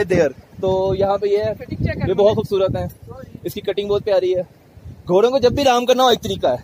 there. तो यहाँ पे ये है ये बहुत खूबसूरत है इसकी कटिंग बहुत प्यारी है घोड़ों को जब भी आराम करना हो एक तरीका